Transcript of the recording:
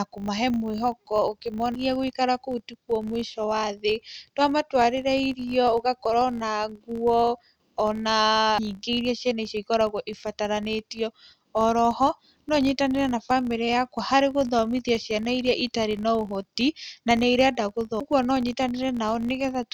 kũmahe mwĩhoko, ũkĩmonagia gũikara kũu tĩkuo mũico wa thĩ, twamatwarĩra irio ũgakora ona nguo, ona nyingĩ iria ciana icio ikoragwo ibataranĩtio, oroho no nyitanĩre na bamĩrĩ yakwa gũthomithia ciana iria itarĩ na ũhoti, na nĩ irenda gũthoma, ũguo no nyitanĩre nao, nĩ getha